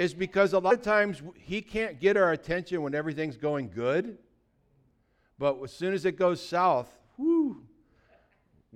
is because a lot of times he can't get our attention when everything's going good. But as soon as it goes south,